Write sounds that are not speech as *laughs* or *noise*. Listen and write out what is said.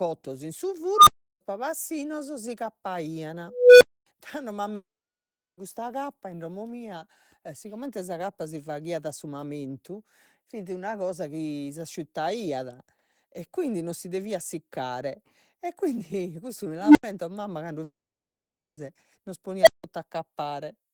cottos in su furru pabassinos si cappaian, tando *laughs* m'ammento custa cappa in domo mia si comente sa cappa si faghiat a su mamentu fit una cosa *hesitation* s'asciuttaiat, e quindi non si deviat siccare *laughs* e quindi cussu mi l'ammento mamma cando nos poniat totu a cappare,